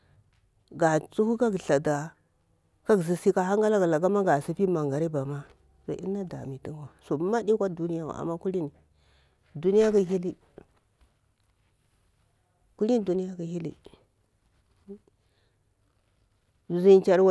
ga tsuhu kara thata karasi sifi mangamba sudi na wutu wa kuhni dimiya ƙahili zinchar